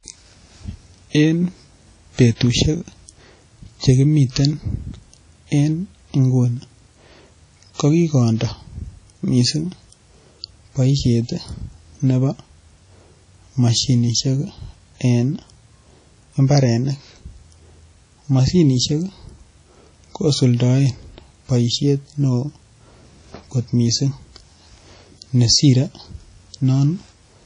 En betushek chekimiten en inguni kokikondo missing' boishet ii nebo moshinishek en imbarenik, moshinishek kosuldoen boishet neo kot missing' nesire non